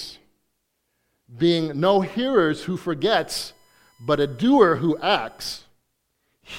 being no hearers who forgets, but a doer who acts,